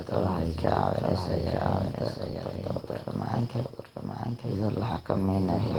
kalluunka si joogto ah waxay kaa caawinaysaa yaraynta khatarta cudurka macaanka iyadoo la